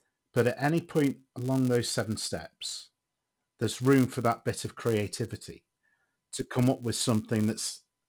but at any point along those seven steps, there's room for that bit of creativity to come up with something that's